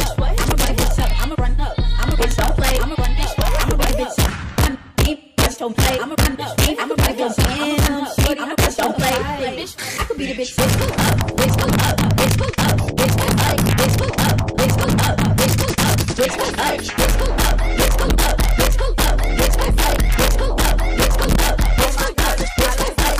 don't play. I'ma run up. I'ma run up. I'ma up. Bitch, don't play. Bitch, I could be the bitch. Bitch, pull up. Bitch, pull up.